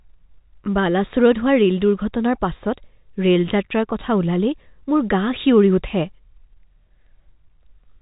বালাছোৰত হোৱা ৰেল দুৰ্ঘটনাৰ পাছত ৰেল যাত্ৰাৰ কথা ওলালেই মোৰ গা শিয়ৰি উঠে।